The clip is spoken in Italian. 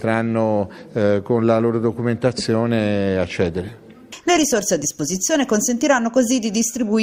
potranno eh, con la loro documentazione accedere. Le risorse a disposizione consentiranno così di distribuire